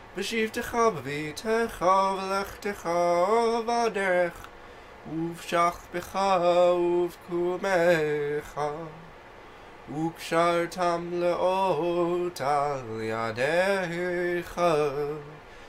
vishiv techa vitecha vlech techa vaderech uv shach becha uv kumecha ukshar tam leot al yadecha